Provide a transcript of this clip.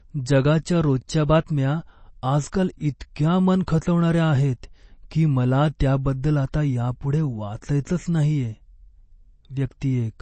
जगाच्या रोजच्या बातम्या आजकाल इतक्या मन खचवणाऱ्या आहेत की मला त्याबद्दल आता यापुढे वाचायचंच नाहीये. व्यक्ती एक